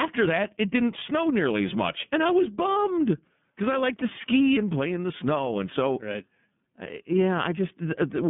after that it didn't snow nearly as much and i was bummed because i like to ski and play in the snow and so right uh, yeah, I just th- th-